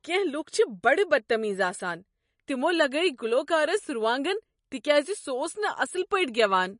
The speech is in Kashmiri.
کینٛہہ لوک چھ بڈٕ بد تمیز آسان۔ تمو لگٲوۍ گلوکارس روانگن تکیاز سہ اوس نہٕ اصٕل پٲٹھۍ گیوان۔